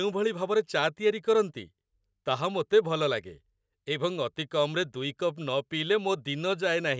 ଯେଉଁଭଳି ଭାବରେ ଚା' ତିଆରି କରନ୍ତି, ତାହା ମୋତେ ଭଲ ଲାଗେ ଏବଂ ଅତିକମ୍‌ରେ ୨ କପ୍ ନ ପିଇଲେ ମୋ ଦିନ ଯାଏ